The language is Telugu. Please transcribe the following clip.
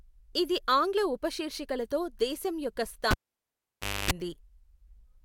ఇది ఆంగ్ల ఉపశీర్షికలతో దేశం యొక్క స్థానిక ఉండింది.